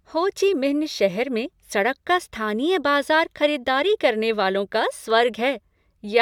हो Chi Minh शहर में सड़क का स्थानीय बाजार खरीदारी करने वालों का स्वर्ग है।